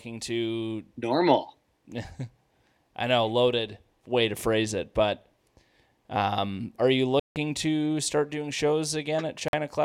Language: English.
looking to normal I know, loaded way to phrase it, but um, are you looking to start doing shows again at China